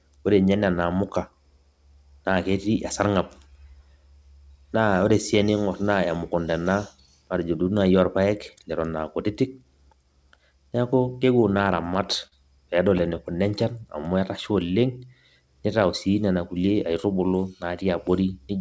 ore ninye nena amuka naa ketii esarng'ab naa ore sii teneing'or naa emukunta ena majetoduo naaji oorpaek eton aa kutitik neeku keeuo naa aramat peedol eneikuna enchan amu etasha oleng nitau sii nena kulie aitubulu natii abori nainio